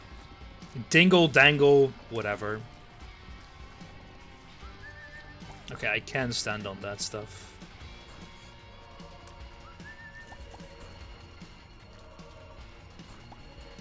Dingle, dangle, whatever. Okay, I can stand on that stuff.